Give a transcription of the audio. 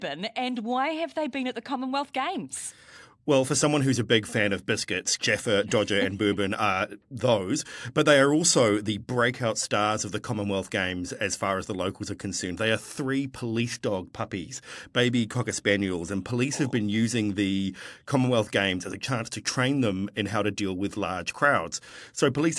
Bourbon, and why have they been at the Commonwealth Games? Well, for someone who's a big fan of biscuits, Jaffa, Dodger, and Bourbon are those, but they are also the breakout stars of the Commonwealth Games as far as the locals are concerned. They are three police dog puppies, baby cocker spaniels, and police have been using the Commonwealth Games as a chance to train them in how to deal with large crowds. So, police